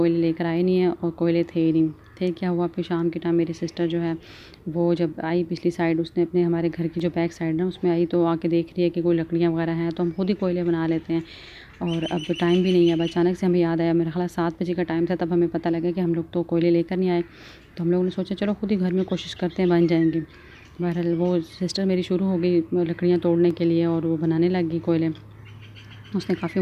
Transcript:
कोयले लेकर आए नहीं है और कोयले थे ही नहीं थे क्या हुआ फिर शाम के टाइम मेरी सिस्टर जो है वो जब आई पिछली साइड उसने अपने हमारे घर की जो बैक साइड ना उसमें आई तो आके देख रही है कि कोई लकड़ियाँ वगैरह हैं तो हम खुद ही कोयले बना लेते हैं और अब टाइम भी नहीं है अब अचानक से हमें याद आया मेरा ख्याल सात बजे का टाइम था तब हमें पता लगा कि हम लोग तो कोयले लेकर नहीं आए तो हम लोगों ने सोचा चलो खुद ही घर में कोशिश करते हैं बन जाएंगे बहरहाल वो सिस्टर मेरी शुरू हो गई लकड़ियाँ तोड़ने के लिए और वो बनाने लग गई कोयले उसने काफ़ी